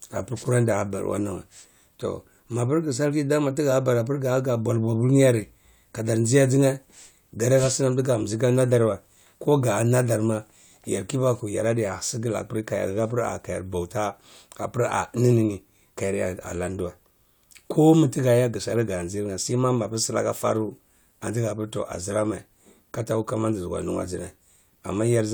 Apir kura da bara wanan wa toh mapirgi silki dama tigabara apir yareh kadar ji ajinyeh gadasini nam tiga mizi aya nadir weh ko ga nadir ma, yar kibaku yaradi ah sigi appir ka yar hapir ah kayar yah bauta wa apir ah eninini, kayar yah alaleh wa, kareh tigate gsal gazimyeh, she mapir sitani anti ga hapir to azirameh katahu kama ndnuha kama ndnubazi ajiyeh amma yarza